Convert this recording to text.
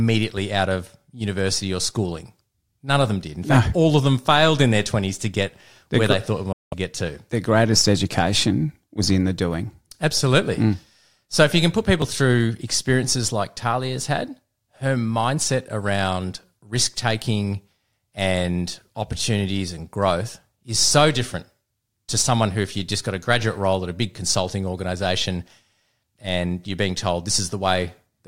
immediately out of university or schooling. None of them did. In fact, no. all of them failed in their 20s to get where gr- they thought they get to. Their greatest education was in the doing. Absolutely. Mm. So if you can put people through experiences like Tahlia's had, her mindset around risk taking and opportunities and growth is so different to someone who if you just got a graduate role at a big consulting organization and you're being told this is the way that